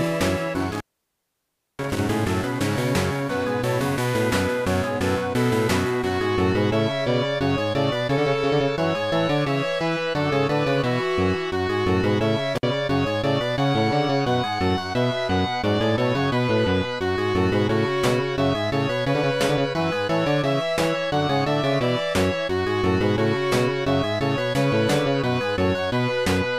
Thank you.